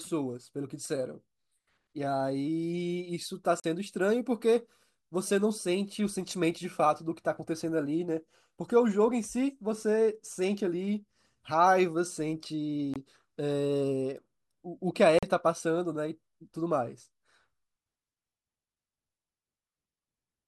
pessoas, pelo que disseram. E aí isso tá sendo estranho porque você não sente o sentimento de fato do que tá acontecendo ali, né? Porque o jogo em si, você sente ali raiva, sente é, o, o que a Ellie tá passando, né? E tudo mais.